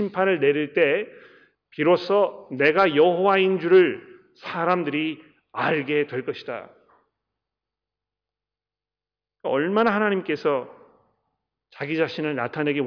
심판을 내릴 때, 비로소 내가 여호와인 줄을 사람들이 알게 될 것이다. 얼마나 하나님께서 자기 자신을 나타내기